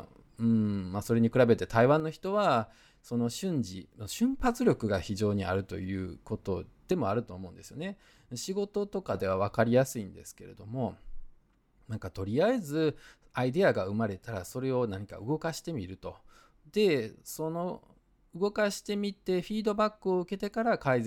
うんまあ、それに比べて台湾の人はその瞬時瞬発力が非常にあるということでもあると思うんですよね。仕事とかでは分かりやすいんですけれどもなんかとりあえずアイデアが生まれたらそれを何か動かしてみると。で、その動かしてみてフィードバックを受けてから改